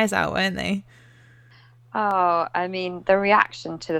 out, weren't they? Oh, I mean, the reaction to the